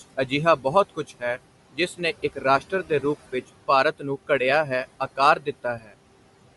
ਅਜਿਹਾ ਬਹੁਤ ਕਝ ਹੈ, ਜਿਸ ਨੇ ਇੱਕ ਰਾਸ਼ਟਰ ਦੇ ਰੂਪ ਵਿੱਚ ਭਾਰਤ ਨੂੰ ਘੜ੍ਹਿਆ ਹੈ, ਆਕਾਰ ਦਿੱਤਾ ਹੈ।